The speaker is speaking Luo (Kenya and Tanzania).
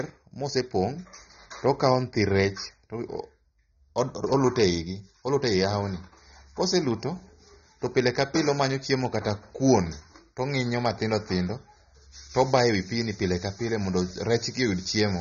opong' okawo nyithi rech oluto eigi, oluto ei yawoni. Koseluto to pile ka pile omanyo chiemo kata kuon to ong'injo matindo tindo to obayo ewi npigni pile ka pile mondo rechgi oyud chiemo.